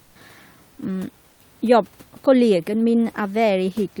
jobb Kollegene mine er veldig